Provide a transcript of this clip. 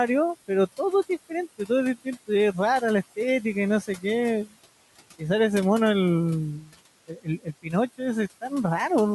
Mario, pero todo es diferente, todo es distinto, es rara la estética y no sé qué. Y sale ese mono, el, el, el- Pinocho ese, es tan raro, no,